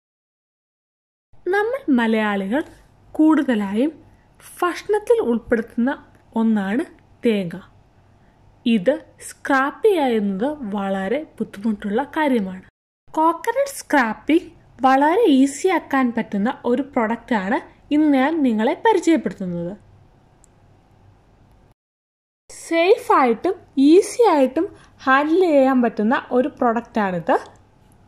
നമ്മൾ മലയാളികൾ കൂടുതലായും ഭക്ഷണത്തിൽ ഉൾപ്പെടുത്തുന്ന ഒന്നാണ് തേങ്ങ ഇത് സ്ക്രാപ്പ് ആയിരുന്നത് വളരെ ബുദ്ധിമുട്ടുള്ള കാര്യമാണ് കോക്കനട്ട് സ്ക്രാപ്പിംഗ് വളരെ ഈസി ആക്കാൻ പറ്റുന്ന ഒരു പ്രൊഡക്റ്റാണ് ഇന്ന് ഞാൻ നിങ്ങളെ പരിചയപ്പെടുത്തുന്നത് സേഫ് ആയിട്ടും ഈസി ആയിട്ടും ഹാൻഡിൽ ചെയ്യാൻ പറ്റുന്ന ഒരു പ്രൊഡക്റ്റാണിത്